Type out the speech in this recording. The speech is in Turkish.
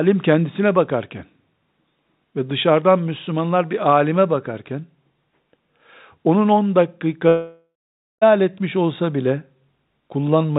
kendisine bakarken ve dışarıdan Müslümanlar bir alime bakarken onun 10 dakikasını helal etmiş olsa bile kullanmaya